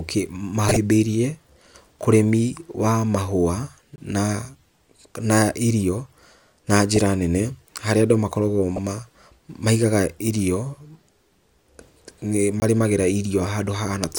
mahĩmbĩirie ũrĩmi wa mahũa na na irio na njĩra nene, harĩa andũ makoragwo maigaga irio, nĩmarĩmagĩra irio handũ hahana